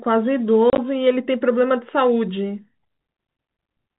quase idoso e ele tem problema de saúde.